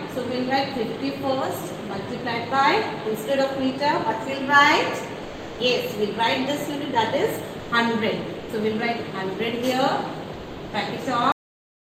So we will write 50 first multiplied by instead of meter what we will write? Yes we will write this unit that is 100. So we will write 100 here back it off and